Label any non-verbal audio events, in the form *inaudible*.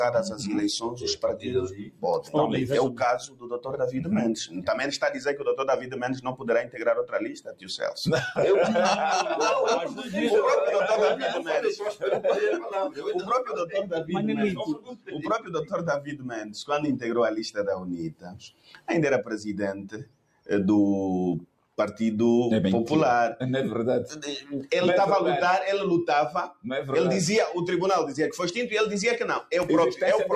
as eleições, os partidos podem. Então, é o caso do Dr. David uhum. Mendes. Também está a dizer que o Dr. David Mendes não poderá integrar outra lista, tio Celso. Eu não, não, não, O próprio Dr. David Mendes. O próprio Dr. David Mendes, quando integrou a lista da UNITA, ainda era presidente eh, do Partido é Popular. *laughs* Não é verdade. Ele é estava é a lutar, ele lutava. Não é verdade. Ele dizia, o tribunal dizia que foi extinto e ele dizia que não. É eu próprio, é o